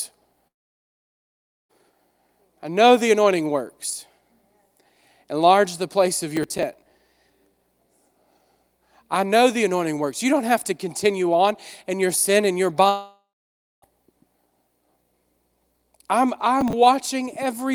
I know the anointing works. Enlarge the place of your tent. I know the anointing works. You don't have to continue on in your sin and your bondage. I'm, I'm watching every